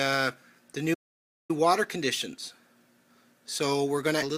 uh, the new water conditions. So we're going to little